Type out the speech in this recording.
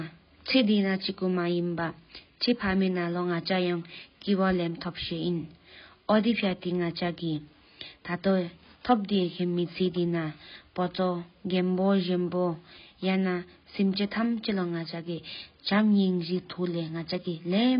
ཨོ་དི་ཕྱན་ཏི་ང་ག་གི་ཐཿ་ཐག་ཐོབ་དེ་ཧེ་དེ་ན་ན་མི་ཅེ་གི་ཏ་ཆི་་སེ་ང་ག་གི་ངོ་ལ་ཐི་ལེམ་ཕྱན་ཏི་ཐོ་ལ་མ་ཏི་ཕྱེ་ཆ་ང་ངོ་ལ་ཆབ་ཕྱོར་ཨ་ཨའང།